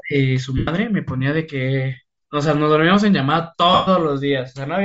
de su madre me ponía de que, o sea, nos dormíamos en llamada todos los días, o sea, no